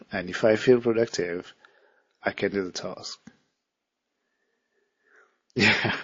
And if I feel productive, I can do the task. Yeah.